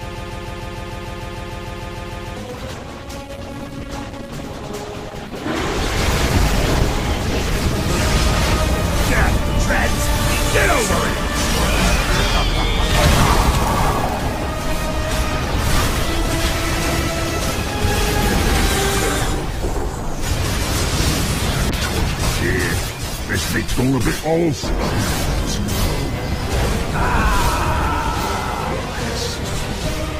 gonna be Time